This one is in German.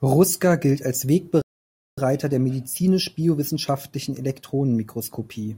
Ruska gilt als Wegbereiter der medizinisch-biowissenschaftlichen Elektronenmikroskopie.